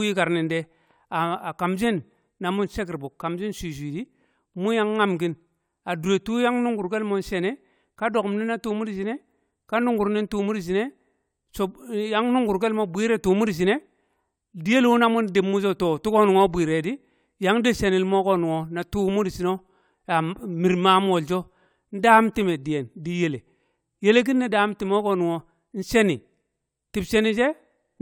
yikar ni̱n de̱, a kam shi̱n, namu̱n she̱kir bu̱ kamshin shwi̱-shwi̱ di, mu yang ngyam kin a dure tu yang nungur kelmo she̱ni̱ e̱, ka do̱ku̱m ni̱n na tu mu dịshi̱ ne ka nungur ni̱n tu mu da shi̱ ne- so̱-yang nunku̱ke̱l mo̱ bwi̱i̱re̱ tu̱ mu di̱ shi̱ ne̱. diye̱l wu̱ mun dib mu so tu ko̱ bwi̱r re̱ di̱, nde̱ she̱ ni̱ mo̱ ko na tu mu̱ di̱shi̱ no̱, mi̱r mam wolsho̱ ndam ti̱me̱ di̱yen di̱n. ye̱le̱ ye̱le̱ki̱n ne dan ti̱me̱ ko̱ nungko̱, she̱ni, ti̱b she̱ni she̱,